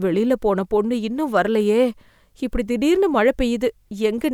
வெளில போன பொண்ணு இன்னும் வரலையே, இப்படி திடீர்னு மழ பெய்யுது, எங்க